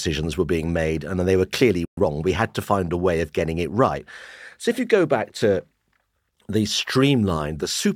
decisions were being made and they were clearly wrong. We had to find a way of getting it right. So if you go back to the streamlined, the super